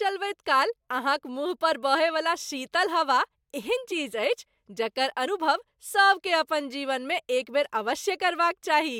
चलबैत काल अहाँक मुँह पर बहयवला शीतल हवा एहन चीज अछि जकर अनुभव सभकेँ अपन जीवनमे एक बेर अवश्य करबाक चाही।